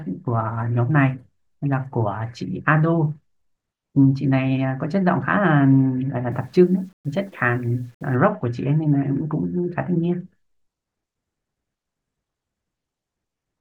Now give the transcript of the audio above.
của nhóm này là của chị Ado Ừ, chị này à, có chất giọng khá là là, là đặc trưng ấy. chất khàn à, rock của chị ấy nên là em cũng khá thích nghe